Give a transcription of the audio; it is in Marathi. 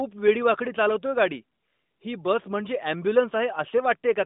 वेडीवाकडी चालवतोय गाडी. ही बस म्हणजे ॲम्ब्युलन्स आहे असे वाटतेय का